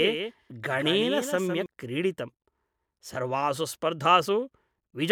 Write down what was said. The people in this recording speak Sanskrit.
गणेन सम्यक् क्रीडितम् । सर्वासु स्पर्धासु